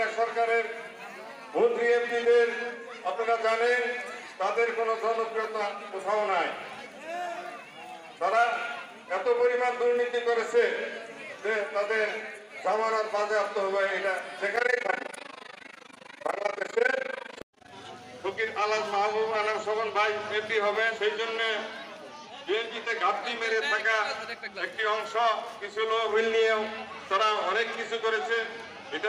সরকারের মন্ত্রী এমপিদের আপনারা জানেন তাদের কোনো জনপ্রিয়তা কোথাও নাই তারা এত পরিমাণ দুর্নীতি করেছে যে তাদের জামানত বাজেয়াপ্ত হবে এটা সেখানেই থাকে বাংলাদেশের ফকির আলাস মাহবুব আলম শোভন ভাই এমপি হবে সেই জন্য বিএনপিতে ঘাটতি মেরে থাকা একটি অংশ কিছু লোক হুইল নিয়েও তারা অনেক কিছু করেছে এটা